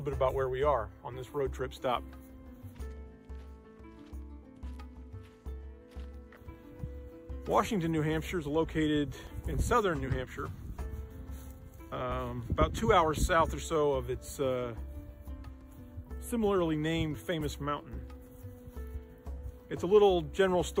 bit about where we are on this road trip stop. Washington, New Hampshire is located in southern New Hampshire, um, about two hours south or so of its uh, similarly named famous mountain. It's a little general store